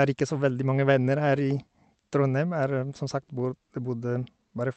har ikke så veldig mange venner her i Trondheim, har som sagt, bor bodd bare